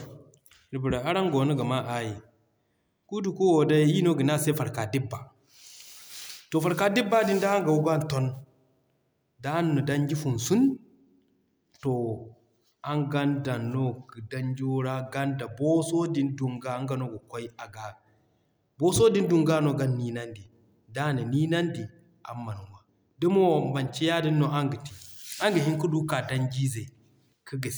iri borey araŋ goono ga maa aayi. Kuudakaku wo day iri no gane a se Farka dibba. To farka dibba din da araŋ goo g'a ton, da araŋ na danji funsu, to araŋ gan dan no danjo ra ganda booso din dunga no nga no ga kwaay aga, booso din dunga no gan niinandi. D'a na niinandi, araŋ man ŋwa. Da mo manci yaadin no araŋ gate, araŋ ga hin ka du k'a danji ze ka gisi,